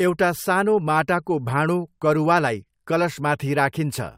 एउटा सानो माटाको भाँडो करुवालाई कलशमाथि राखिन्छ।